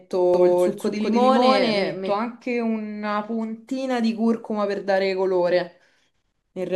metto il succo di limone, metto anche una puntina di curcuma per dare colore, in